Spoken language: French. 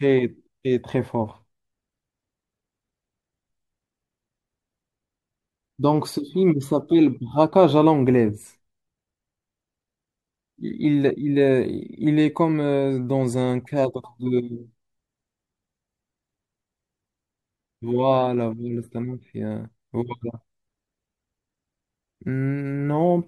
très, très, très fort. Donc, ce film il s'appelle Braquage à l'anglaise. Il, il, euh, il est comme euh, dans un cadre de... Voilà, voilà, c'est un mafia. Voilà. Non,